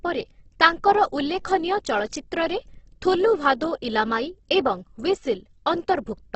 ପରେ, ତାଙ୍କର ଉଲ୍ଲେଖନୀୟ ଚଳଚ୍ଚିତ୍ରରେ 'ଥୁଲୁଭାଧୋ ଇଲାମାଇ' ଏବଂ 'ହ୍ୱିସିଲ୍' ଅନ୍ତର୍ଭୁକ୍ତ